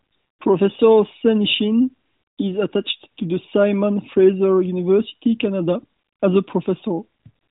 Professor Senyshyn is attached to the Simon Fraser University, Canada as a Professor.